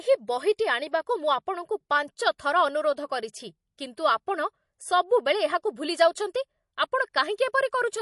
ବହିଟି ଆଣିବାକୁ ମୁଁ ଆପଣଙ୍କୁ ପାଞ୍ଚ ଥର ଅନୁରୋଧ କରିଛି, କିନ୍ତୁ ଆପଣ ସବୁବେଳେ ଏହାକୁ ଭୁଲି ଯାଉଛନ୍ତି, ଆପଣ କାହିଁକି ଏପରି କରୁଛନ୍ତି?